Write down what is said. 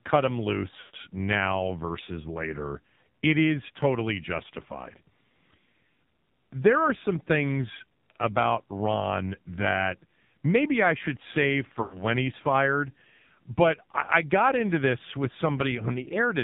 cut him loose now versus later, it is totally justified. There are some things about Ron that maybe I should save for when he's fired. But I, I got into this with somebody on the air